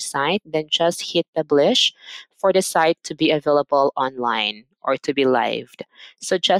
site, then just hit publish for the site to be available online or to be lived. So just